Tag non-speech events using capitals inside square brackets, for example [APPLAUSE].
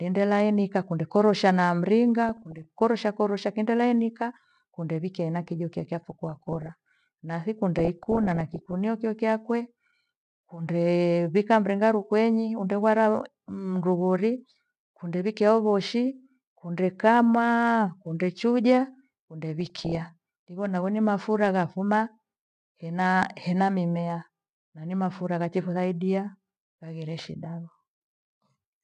endelainika kundukorosha na mringa, kundekorosha korosha kendelainika undewikia ena kijo chochose wakora. Nathi ndeikuna na kikunio iko chakwe undeuwika mringa rukweni, undegwararu [HESITATION] mghogori undewikia uwoshi undekamuaa, undechuja, undewikiha. Hivo ndo mafura ghafuma hena- hena mimea ni mafura ghakikusaidia haghire shida handu.